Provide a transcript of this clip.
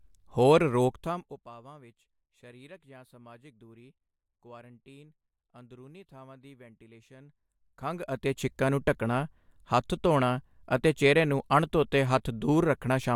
ਹੋਰ ਰੋਕਥਾਮ ਉਪਾਵਾਂ ਵਿੱਚ ਸਰੀਰਕ ਜਾਂ ਸਮਾਜਿਕ ਦੂਰੀ, ਕੁਆਰੰਟੀਨ, ਅੰਦਰੂਨੀ ਥਾਵਾਂ ਦੀ ਵੈਂਟੀਲੇਸ਼ਨ, ਖੰਘ ਅਤੇ ਛਿੱਕਾਂ ਨੂੰ ਢੱਕਣਾ, ਹੱਥ ਧੋਣਾ ਅਤੇ ਚਿਹਰੇ ਤੋਂ ਅਣਧੋਤੇ ਹੱਥ ਦੂਰ ਰੱਖਣਾ